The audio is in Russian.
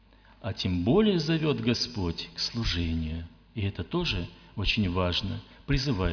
а тем более зовет Господь к служению – и это тоже очень важно, призывает